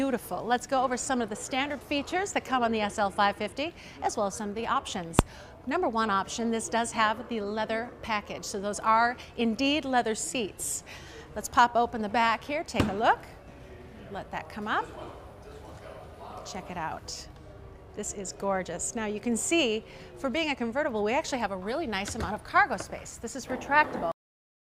beautiful. Let's go over some of the standard features that come on the SL 550, as well as some of the options. Number one option, this does have the leather package. So those are indeed leather seats. Let's pop open the back here, take a look. Let that come up. Check it out. This is gorgeous. Now you can see, for being a convertible, we actually have a really nice amount of cargo space. This is retractable.